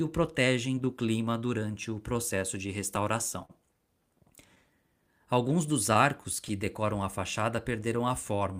o protegem do clima durante o processo de restauração. Alguns dos arcos que decoram a fachada perderam a forma